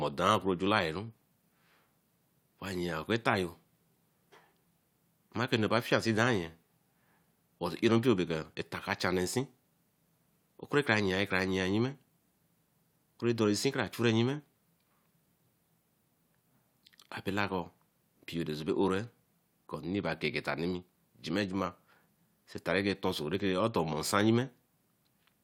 dan oheru wan yea oku eta yo maku eba fie sene dayen but era mpio bay co eta ka chan nee inseen okukare yea kare yea yime, kure dorin sine eara chure yime abalaku mpio dor re ore ke a dey gela nemi jimejima sah eta rah ton so rake or otor mor nsan yime